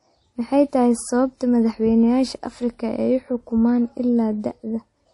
Maxay tahay sababta madaxweynayaasha Afrika ay u xukumaan ilaa da'da?